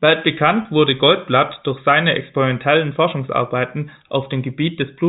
Weltbekannt wurde Goldblatt durch seine experimentellen Forschungsarbeiten auf dem Gebiet des